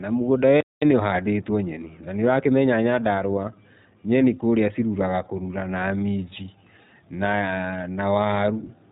na mũgũnda wena ũhandĩtwo nyeni na nĩ ũrakĩmenya nyandarua nyeni kũrĩa ciruraga kũrura na minji, na waru,